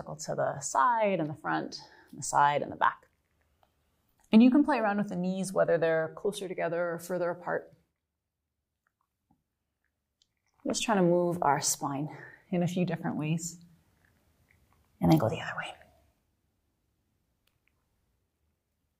circle to the side and the front, and the side and the back. And you can play around with the knees, whether they're closer together or further apart. Just trying to move our spine in a few different ways. And then go the other way.